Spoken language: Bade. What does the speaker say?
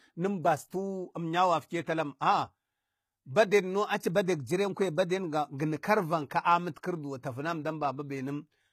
numbastu anyau gafke tulam, ə a baden no achi badek jiren kwaya gəna karvanka a mətkari duwon tavana əmdan babenən,